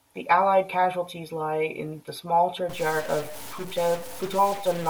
The Allied casualties lie in the small churchyard of Putot-en-Auge.